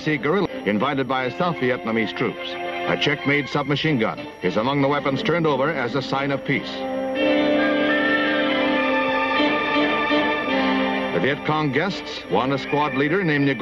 guerrillas invited by South Vietnamese troops. A Czech-made submachine gun is among the weapons turned over as a sign of peace. The Viet Cong guests, one a squad leader named